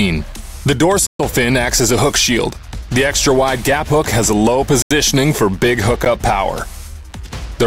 The dorsal fin acts as a hook shield. The extra-wide gap hook has a low positioning for big hookup power. They're